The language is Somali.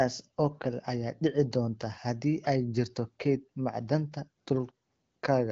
oo kale ayaa dhici doonta haddii ay jirto kayd macdanta dhulkaaga.